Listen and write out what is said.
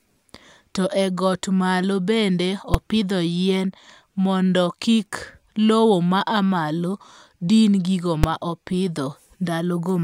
To e got malo bende opidho yien mondo kik lowo ma a malo din gigo ma opidho ndalo go